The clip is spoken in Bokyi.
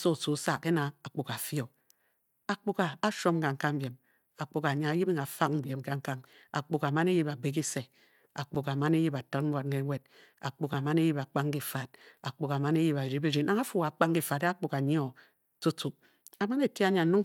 saa osa osaa ke na akpuga a-fii. akpuga ashuom kangkang biem akpuga nyi a-yibing a-fang biem kangkang, akpuga a-man yip a-bįį kise akpuga a-man e-yip a-tiririg buau ke nweel. akpuga a-man eyip a-kpang ki fad, Akpuga a-man eyip a-rdi birding nang a-fu wo a-a kpang nyi o tcuktcuk a-man eti